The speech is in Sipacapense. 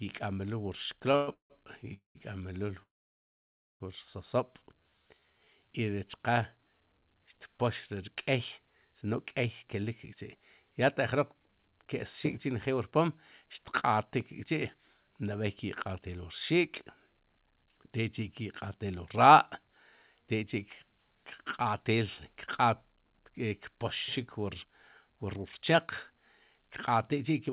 ki'k'amelul wu rxklob'ki'k'amelul wu rsosob' i rech qa xpox ri rk'ey si no kéy kelik k'chi' ya taq jroq ke'sxi njeel wu rpom xtq'atik k'chi'nab'ey ki'qa'teel wu rxik'teck'chi'' ki'q'areel wu raa'teck'chi'qatel kq'at kpoxxik wu rurchaq kq'atik